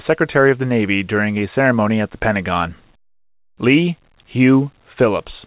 Secretary of the Navy during a ceremony at the Pentagon. Lee Hugh Phillips